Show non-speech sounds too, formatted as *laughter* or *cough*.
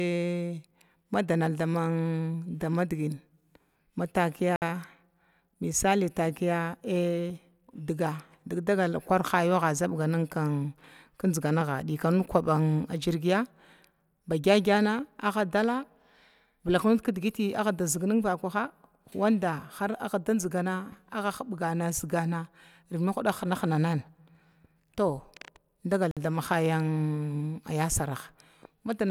madanalda medgin matakiya *unintelligible* dg dagal kwar khai nwan anag ng kdagal dkanud k kwaba jirgi bagyagyana vlak nud kdgi adazənə vakwaha wanda har adandzgana ahɓgana azgana irvyiɗ mahwdah hnahnana, to indagal dama haya ya saraha, madanal